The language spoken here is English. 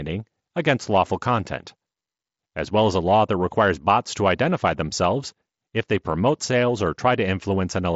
against lawful content, as well as a law that requires bots to identify themselves if they promote sales or try to influence an